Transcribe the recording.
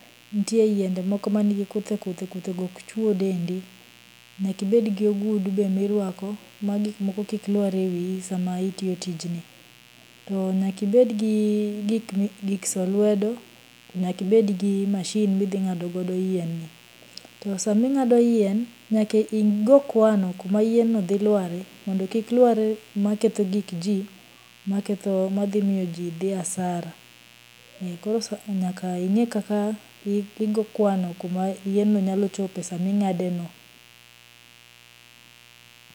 nitie yiende moko ma nigi kuthe kuthe kuthego ok chuo dendi, nyaka ibed gi ogudu be ma irwako ma gikmoko kik lwar e wiyi sama itiyo tijni, to nyaka ibedgi gik mi giksoyo lwedo to nyaka ibedgi machine ma idhing'ado go yien no, to saa ma ing'ado yien, nyaka igoo kwano kuma yienno dhi lware mondo kik lware kuma ketho gik jii ma ketho ma dhimiyo jii dhii asara. Koro nyaka ing'ee kaka igoo kwano kuma yienno nyalochope sama ing'ado yienno